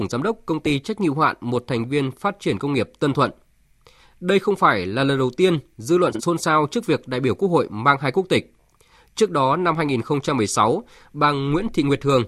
giám đốc công ty trách nhiệm hạn một thành viên phát triển công nghiệp Tân Thuận. Đây không phải là lần đầu tiên dư luận xôn xao trước việc đại biểu Quốc hội mang hai quốc tịch. Trước đó năm 2016, bà Nguyễn Thị Nguyệt Thường,